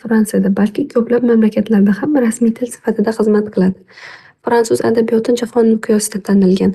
fransiyada balki ko'plab mamlakatlarda ham rasmiy til sifatida xizmat qiladi. Fransuz adabiyoti jahon miyosida tanilgan.